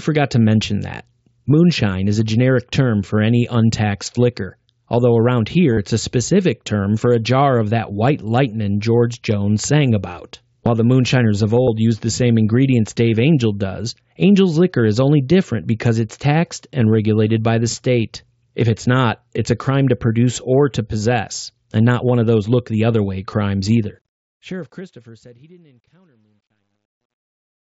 forgot to mention that. Moonshine is a generic term for any untaxed liquor, although around here it's a specific term for a jar of that white lightning George Jones sang about. While the moonshiners of old used the same ingredients Dave Angel does, Angel's liquor is only different because it's taxed and regulated by the state. If it's not, it's a crime to produce or to possess, and not one of those look the other way crimes either. Sheriff Christopher said he didn't encounter moonshine much when he was a member